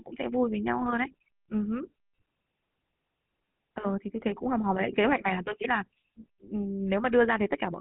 cũng sẽ vui với nhau hơn ấy ừ hứ. ờ, thì tôi thấy cũng hòm hòm đấy kế hoạch này là tôi nghĩ là ừm, nếu mà đưa ra thì tất cả mọi